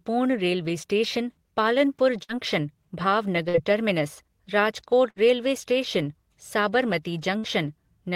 railway station Palanpur junction, Bhavnagar terminus, Rajkot railway station, Sabarmati junction,